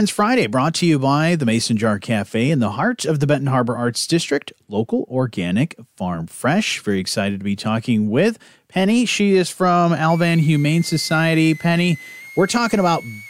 Friday, brought to you by the Mason Jar Cafe in the heart of the Benton Harbor Arts District, local, organic, farm fresh. Very excited to be talking with Penny. She is from Al-Van Humane Society. Penny, we're talking about